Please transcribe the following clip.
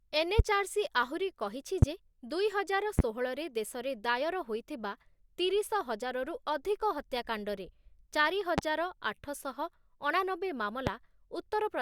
NHRC ଆହୁରି କହିଛି ଯେ, ଦୁଇହଜାର ଷୋହଳରେ ଦେଶରେ ଦାୟର ହୋଇଥିବା ତିରିଶହଜାରରୁ ଅଧିକ ହତ୍ୟାକାଣ୍ଡରେ ଚାରିହଜାର ଆଠଶହ ଅଣାନବେ ମାମଲା ଉତ୍ତରପ୍ରଦେଶରେ